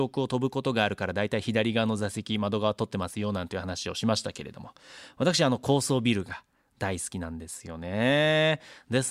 空を飛ぶことがあるから、だいたい左側の座席、窓側取ってますよ、なんていう話をしましたけれども、私、あの、高層ビルが大好きなんですよね。です